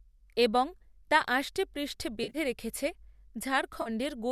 এবং তা আষ্টেপৃষ্ঠে বেঁধে রেখেছে ঝাড়খণ্ডের